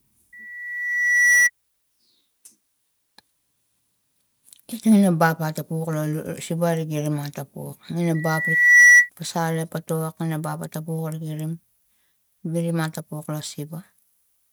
kiting ina bap atapuk lo lui a siva a girim atapuuk ina bab ik pasal atopok ina bak atapuk arik arim giri atapuk lo siva.